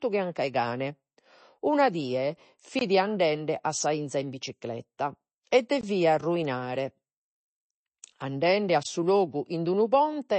che anca 'e cane. Una die fit andende a sa 'inza in bicicletta e deviat andende a su logu in d'unu ponte